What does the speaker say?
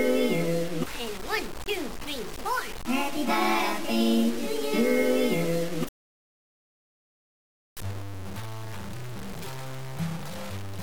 to you. And one, two, three, four. Happy birthday to you.